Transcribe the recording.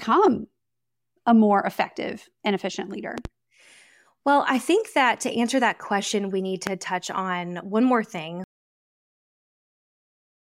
become a more effective and efficient leader? Well, I think that to answer that question, we need to touch on one more thing,